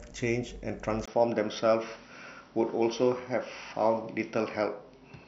change and transform themselves would also have found little help